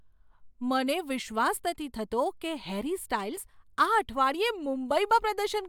મને વિશ્વાસ નથી થતો કે હેરી સ્ટાઈલ્સ આ અઠવાડિયે મુંબઈમાં પ્રદર્શન